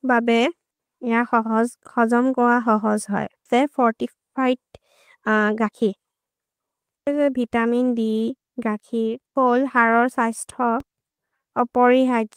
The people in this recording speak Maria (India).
बबे होजम् गोअ होजोस् होइ। होसे चालीस पाँच गखि। वितमिन् द् गखि। फोल् हरोर् सैस्थ, अपरि हैछ।